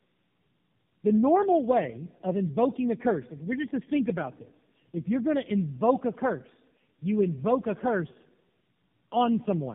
The normal way of invoking a curse, like if we're just to think about this, if you're going to invoke a curse, you invoke a curse on someone.